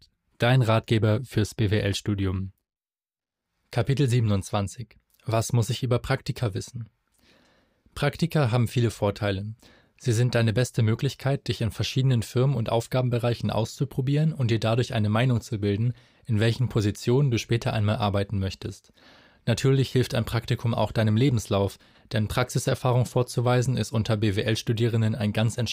Dein Ratgeber fürs BWL-Studium. Kapitel 27. Was muss ich über Praktika wissen? Praktika haben viele Vorteile. Sie sind deine beste Möglichkeit, dich in verschiedenen Firmen und Aufgabenbereichen auszuprobieren und dir dadurch eine Meinung zu bilden, in welchen Positionen du später einmal arbeiten möchtest. Natürlich hilft ein Praktikum auch deinem Lebenslauf, denn Praxiserfahrung vorzuweisen ist unter BWL-Studierenden ein ganz